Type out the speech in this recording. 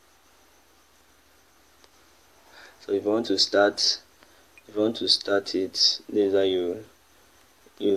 so if you want to start if you want to start it these are you you